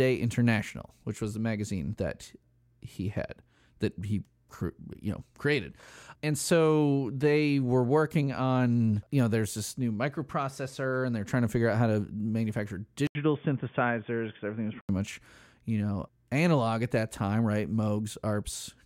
Today International, which was the magazine that he had that he you know created and so they were working on you know there's this new microprocessor and they're trying to figure out how to manufacture digital synthesizers because everything was pretty much you know analog at that time right moogs arps